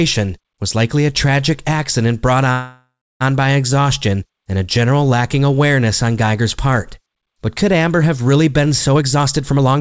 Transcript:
was likely a tragic accident brought on by exhaustion and a general lacking awareness on Geiger's part. But could Amber have really been so exhausted from a long